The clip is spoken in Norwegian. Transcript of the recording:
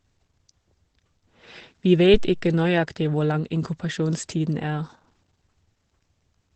- Vi vet ikke nøyaktig hvor lang inkubasjonstiden er.